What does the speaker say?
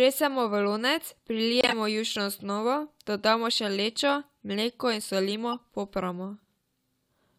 Stresemo v lonec, prilijemo jušno osnovo, dodamo še lečo, mleko in solimo, popramo.